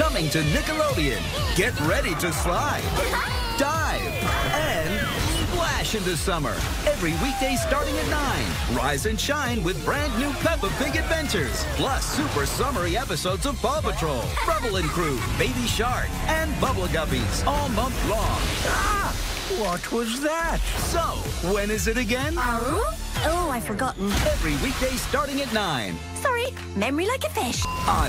Coming to Nickelodeon, get ready to slide, dive, and splash into summer. Every weekday starting at 9. Rise and shine with brand new Peppa Pig Adventures. Plus super summery episodes of Paw Patrol, Rubble and Crew, Baby Shark, and Bubble Guppies all month long. Ah! What was that? So, when is it again? Oh? Oh, I've forgotten. Every weekday starting at 9. Sorry, memory like a fish. On